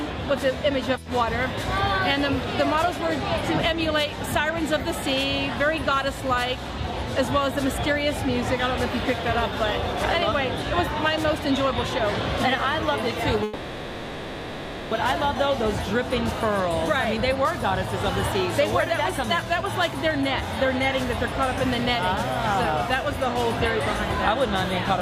with the image of water. And the, the models were to emulate sirens of the sea, very goddess-like, as well as the mysterious music. I don't know if you picked that up, but anyway, my most enjoyable show. And I loved it too. What I love though, those dripping pearls. Right. I mean, they were goddesses of the sea. So they were. That, that, was, that, that, was like their net, their netting that they're caught up in the netting. Ah. So that was the whole theory behind that. I wouldn't mind being caught